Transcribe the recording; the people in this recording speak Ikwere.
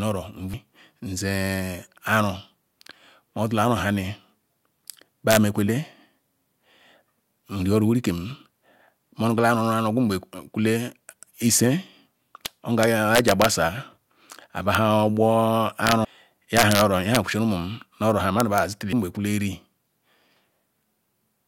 nu oro huuru fam nze ara modak iru haru bamdale mri huru wiri kzim zrugalrm otuje kwu ise la aji agbasa nyarhar orgbor aru nyahaya oro nyakwin sre rumum nu oro ha menuba zi till ounje kwale